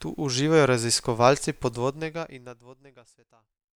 Tu uživajo raziskovalci podvodnega in nadvodnega sveta.